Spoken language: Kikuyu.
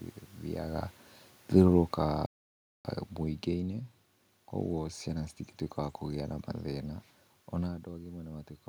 nĩcithiaga nĩcithiũrũrũkaga mũingĩ-inĩ, kuoguo ciana citingĩtuĩka a kũgia na mathĩna. Ona andũ agima no matuĩke